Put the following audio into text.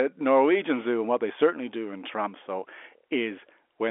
Norwegians do and what they certainly do in Tromso is when